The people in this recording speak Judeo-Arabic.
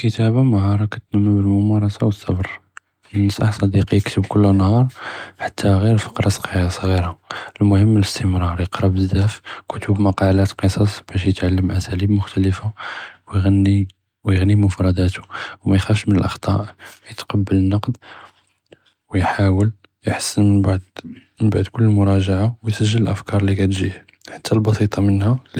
אלכתאבה מהרה לאזמל'ה אלממרסה ואלסבר, ננסח סדיקי יכתב כל נהאר חתא פקרה סכירה אלמهم אלאסטמראר, יקרא בזאף כתב מאקالات קוסאס בש יתעלם אסאליב מחתלפה ויג'ני مفרדאת, ומאי ח'אףש מן אלאח'טעא יתקבל אלנקד ויהאול יחסן בעד כל מראג'עה, יסג'ל אלאפקאר אללי קאעד תג'יה חתא אלבסיטה מינها